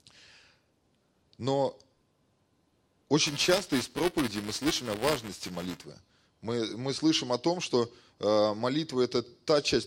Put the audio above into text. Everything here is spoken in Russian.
Но очень часто из проповеди мы слышим о важности молитвы. Мы, мы слышим о том, что э, молитва это та часть